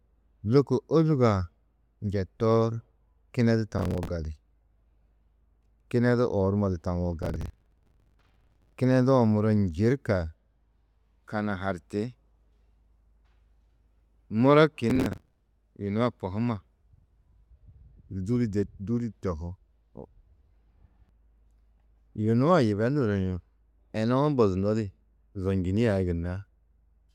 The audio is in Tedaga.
Lôko ôlugo-ã njetoo, kinedu tawo gali. Kinedu oor numa du tawo gali, kinedu-ã muro njirka, kanaharti. Muro kinnu yunu a kohumma dûli tohú. Yunu a yibenuru ni enou bozunodi zonjinîe a gunna